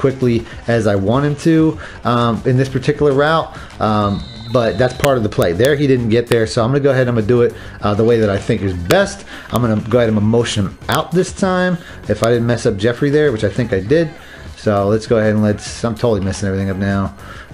quickly as I want him to um, in this particular route. Um, but that's part of the play. There he didn't get there, so I'm going to go ahead and I'm going to do it uh, the way that I think is best. I'm going to go ahead and motion him out this time. If I didn't mess up Jeffery there, which I think I did, so let's go ahead and let's. I'm totally messing everything up now.